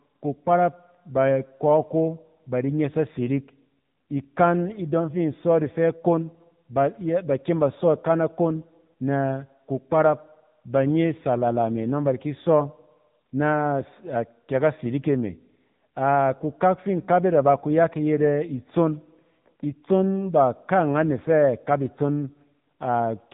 kukparap ba di nyes asirik, ikan idɔng fi in sɔ yit ide ifɛ akon, bakyem ba sɔ ikan akon ni kukpawap ban ye asalala me nɔng na di ni sɔ ke kasin ke me, kukak fi in kap kaangan ne fɛ a kap itson, ba